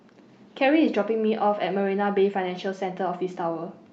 Keri IS dropping Me off At Marina Bay Financial Centre Office Tower